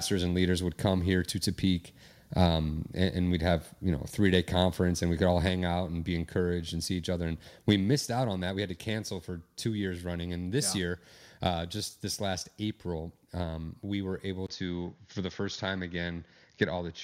and leaders would come here to Tepic, um, and, and, we'd have you know three day conference, and we could all hang out and be encouraged and see each other. And we missed out on that. We had to cancel for two years running, and this yeah. year, uh, just this last April, um, we were able to for the first time again get all the